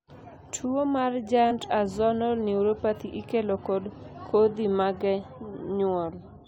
tuo mar Giant axonal neuropathy ikelo kod kodhi mage nyuol